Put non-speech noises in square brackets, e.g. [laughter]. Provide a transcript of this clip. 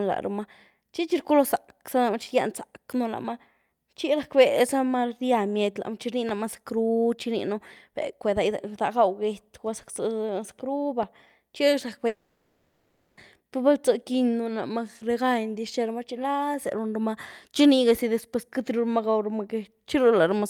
larumaa chi-chi rcúlooh zac' zánú lamaa, chi rgyian zac' nu lamaa chi rac'bezamaa ryíia miety lamaa, chi rníen lamaa zacru chi rníen lamaa becw'e daáh, idaáh gwau get [unintelligible] zacru ba, chi rac'bezamaa per balzi quinynu lamaa, reganydiz cherumaa chi nlaze rúnramaa chi nigazie después queityrumaa gauramaa get chi ríé larumaa